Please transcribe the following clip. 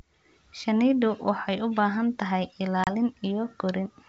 Shinnidu waxay u baahan tahay ilaalin iyo korin.